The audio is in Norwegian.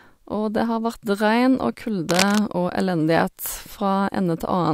Og det har vært regn og kulde og elendighet fra ende til annen.